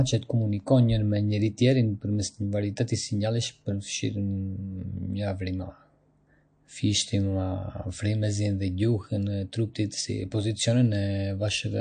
Macet komunikojnë me njëri-tjetrin përmes një varieteti sinjalesh, përfshirë mjavërima, fishtima, frymëzime dhe gjuhën e trupit si pozicionet e veshëve